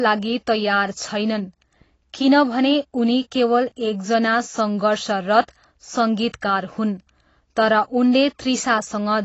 लागि तयार छैनन् किनभने उनी केवल एकजना सङ्घर्षरत सङ्गीतकार हुन्, तर उनले तृषासँग